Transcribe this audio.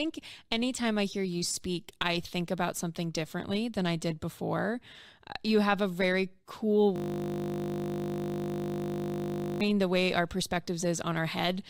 think anytime I hear you speak, I think about something differently than I did before. Uh, you have a very cool turning the way our perspectives is on our head